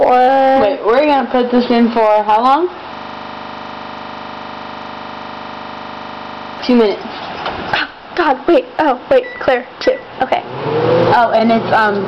Wait, we're gonna put this in for how long? two minutes. Oh, God, wait, oh, wait, clear, two, okay. Oh, and it's, um...